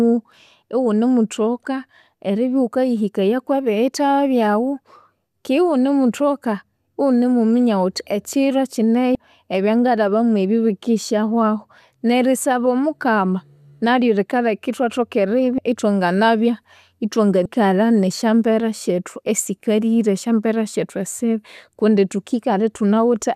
ighunimuthoka, eribya ighukayihikayaku ebiyithawa byaghu keghe ighunimuthoka, ighunimuminya ghuthi, ekyiro kyineyu ebyangalhabamu ebi bikendisyahwahu. Nerisaba omukama nalyu likaleka ithwathoka eribya ithwanginikalha nesyambera syethu esikalire, esyambera syethu esibi kundi thukikalha ithunawithe